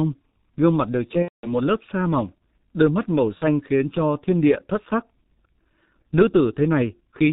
gương mặt được che một lớp sa mỏng, đôi mắt màu xanh khiến cho thiên địa thất sắc. Nữ tử thế này, khí